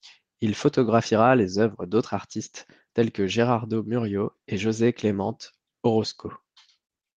Il photographiera les œuvres d'autres artistes tels Gerardo Murillo, et José Clemente Orozco.